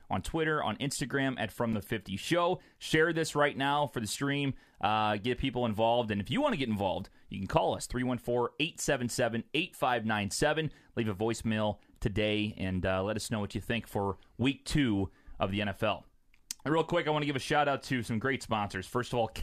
on Twitter, on Instagram at From the 50 Show. Share this right now for the stream. Uh, get people involved. And if you want to get involved, you can call us 314 877 8597. Leave a voicemail today and uh, let us know what you think for week two of the NFL. And real quick, I want to give a shout out to some great sponsors. First of all, Kay